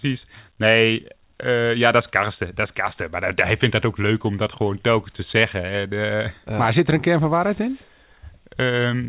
precies. Nee, eh, ja, dat is karsten. Dat is karsten. Maar hij vindt dat ook leuk om dat gewoon telkens te zeggen. maar zit er een kern van waarheid in? Ehm,